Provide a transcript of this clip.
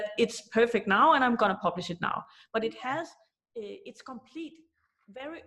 it's perfect now and i'm going to publish it now but it has eh, it's complete very